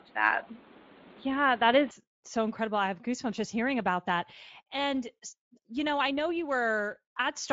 that. Yeah, that is so incredible. I have goosebumps just hearing about that. And, you know, I know you were at